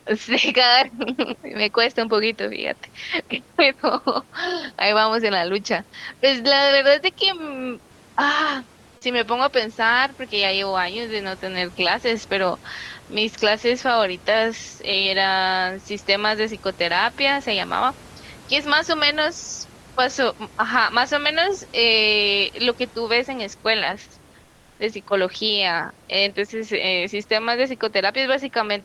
Sí, cagar, me cuesta un poquito, fíjate. Pero ahí vamos en la lucha. Pues la verdad es de que, mm, ah, si me pongo a pensar, porque ya llevo años de no tener clases, pero mis clases favoritas eran sistemas de psicoterapia, se llamaba, que es más o menos, pues, o- ajá, más o menos eh, lo que tú ves en escuelas de psicología. eh, Entonces, eh, sistemas de psicoterapia es básicamente